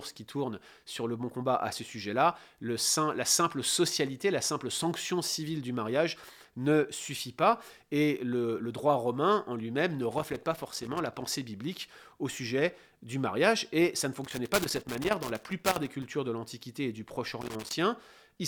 qui tournent sur le bon combat à ce sujet-là, la simple socialité, la simple sanction civile du mariage ne suffit pas, et le, droit romain en lui-même ne reflète pas forcément la pensée biblique au sujet du mariage, et ça ne fonctionnait pas de cette manière dans la plupart des cultures de l'Antiquité et du Proche-Orient ancien,